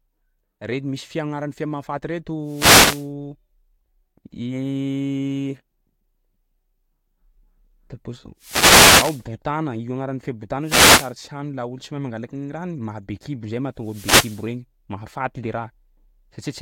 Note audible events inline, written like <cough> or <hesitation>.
misy fia agnaran'ny fia mahafaty reto <hesitation> <noise> ao botana, io aganran'ny fia botana io zany io sarotsy hany laha olo tsy mahay mangalaky gny rahany mahabe kibo zay mahatonga olo be kibo regny, mahafaty le raha satsia tsy